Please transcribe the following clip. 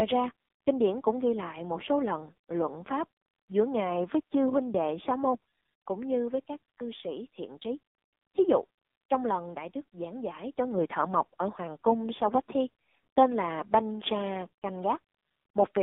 ra, kinh điển cũng ghi lại một số lần luận pháp giữa Ngài với chư huynh đệ sa môn cũng như với các cư sĩ thiện trí. Thí dụ, trong lần Đại Đức giảng giải cho người thợ mộc ở Hoàng cung Sawathi tên là banh cha canh gác, một